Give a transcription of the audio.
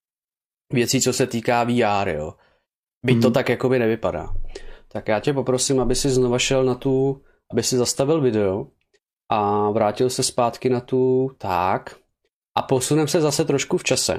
věcí, co se týká VR, jo. Byť hmm. to mhm. tak jakoby nevypadá. Tak já tě poprosím, aby si znova šel na tu, aby si zastavil video a vrátil se zpátky na tu tak a posunem se zase trošku v čase.